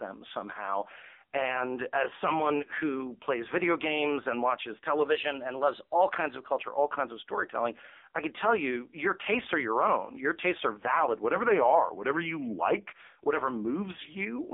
them somehow and as someone who plays video games and watches television and loves all kinds of culture, all kinds of storytelling, I can tell you your tastes are your own. Your tastes are valid, whatever they are, whatever you like, whatever moves you,